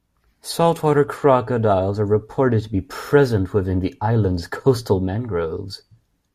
Saltwater crocodiles are reported to be present within the island's coastal mangroves.